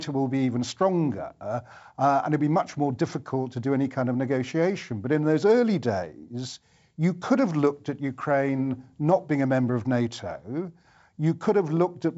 will be even stronger uh, and it'll be much more difficult to do any kind of negotiation. But in those early days, you could have looked at Ukraine not being a member of NATO. You could have looked at